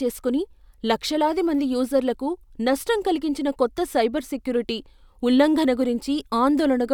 చేసుకుని, లక్షలాది మంది యూజర్లకు నష్టం కలిగించిన కొత్త సైబర్ సెక్యూరిటీ ఉల్లంఘన గురించి ఆందోళనగా